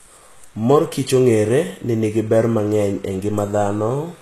Mor kich ong'ere ni nigi ber mang'eny e ngima dhano.